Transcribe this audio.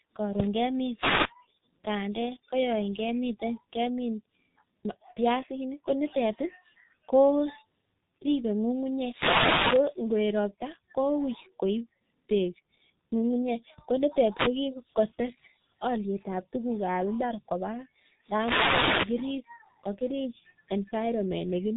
karon kemin bandek koyoin kemin biasinik. Ko nitet ko ripei ng'ung'unyek ako ngoet ropta kou koip beek ng'ung'unyek. Ko nitet kokikotes olietab tukuk ab mbar koba ngamun kakirip environment